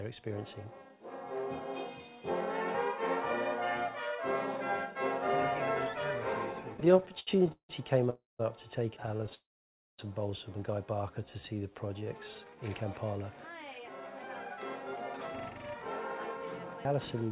experiencing. The opportunity came up to take Alison Balsom and Guy Barker to see the projects in Kampala. Alison,